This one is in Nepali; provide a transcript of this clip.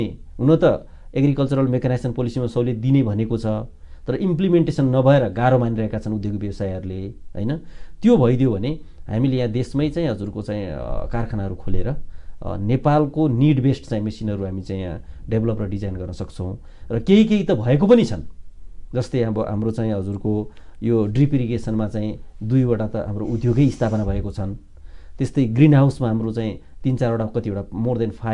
हुन त एग्रिकल्चरल मेकानाइजेसन पोलिसीमा सहुलियत दिने भनेको छ तर इम्प्लिमेन्टेसन नभएर गाह्रो मानिरहेका छन् उद्योग व्यवसायहरूले होइन त्यो भइदियो भने हामीले यहाँ देशमै चाहिँ हजुरको चाहिँ कारखानाहरू खोलेर नेपालको निड बेस्ड चाहिँ मेसिनहरू हामी चाहिँ यहाँ डेभलप र डिजाइन गर्न सक्छौँ र केही केही त भएको पनि छन् जस्तै अब हाम्रो चाहिँ हजुरको यो ड्रिप इरिगेसनमा चाहिँ दुईवटा त हाम्रो उद्योगै स्थापना भएको छन् त्यस्तै ग्रिन हाउसमा हाम्रो चाहिँ तिन चारवटा कतिवटा मोर देन